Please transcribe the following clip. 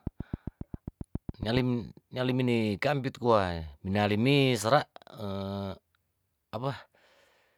nyalimini kampit kwa minalimi sera' apa